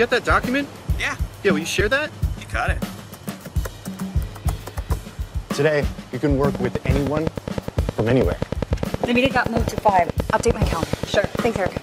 got that document? Yeah. Yeah, will you share that? You got it. Today, you can work with anyone from anywhere. The meeting got moved to 5. Update my calendar. Sure. Thanks, Erica.